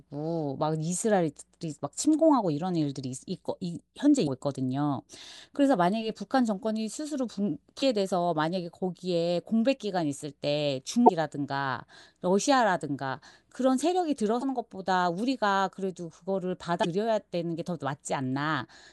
막 이스라엘이 막 침공하고 이런 일들이 있, 있, 현재 있거든요. 그래서 만약에 북한 정권이 스스로 붕, 붕괴돼서 만약에 거기에 공백 기간이 있을 때 중국이라든가 러시아라든가 그런 세력이 들어서는 것보다 우리가 그래도 그거를 받아들여야 되는 게 더 맞지 않나.